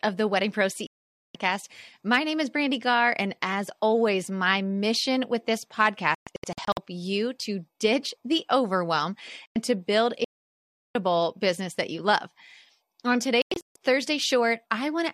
of the Wedding Pro CEO podcast. My name is Brandy Gar, and as always, my mission with this podcast is to help you to ditch the overwhelm and to build a profitable business that you love. On today's Thursday short, I want to